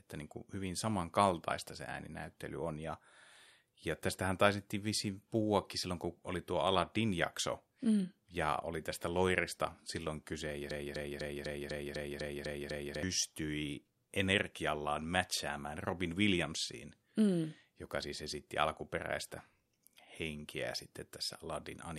että niin kuin hyvin samankaltaista se ääninäyttely on ja, ja tästähän taisittiin vissiin puhuakin silloin, kun oli tuo Aladdin jakso mm. Mm-hmm. ja oli tästä loirista silloin kyse ja pystyi energiallaan mätsäämään Robin Williamsiin, mm. joka siis esitti alkuperäistä henkiä sitten tässä Aladdin